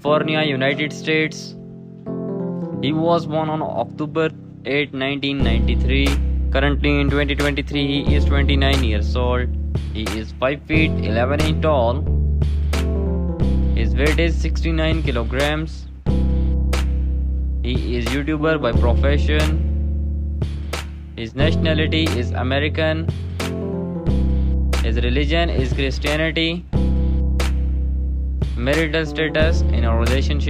California, United States. He was born on October 8, 1993. Currently in 2023, he is 29 years old. He is 5 feet 11 inch tall. His weight is 69 kilograms. He is YouTuber by profession. His nationality is American. His religion is Christianity. Marital status in a relationship.